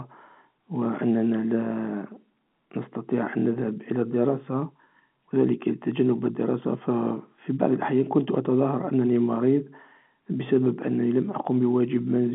و أننا لا نستطيع أن نذهب ألى الدراسة و ذلك لتجنب الدراسة, ف في بعض الأحيان كنت أتظاهر أنني مريض بسبب أنني لم أقم بواجب